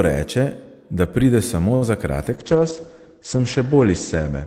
reče, da pride samo za kratek čas, sem še bolj iz sebe.